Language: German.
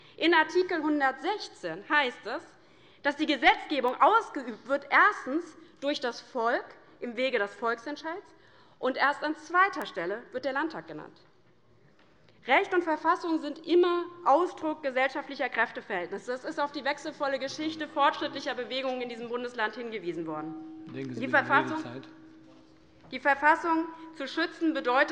In Art. 116 heißt es, dass die Gesetzgebung ausgeübt wird erstens durch das Volk im Wege des Volksentscheids und erst an zweiter Stelle wird der Landtag genannt. Recht und Verfassung sind immer Ausdruck gesellschaftlicher Kräfteverhältnisse. Es ist auf die wechselvolle Geschichte fortschrittlicher Bewegungen in diesem Bundesland hingewiesen worden. die Verfassung die Verfassung zu schützen bedeutet,